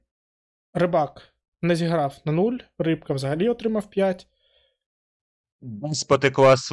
Рибак не зіграв на нуль. Рибка взагалі отримав 5. Спотекла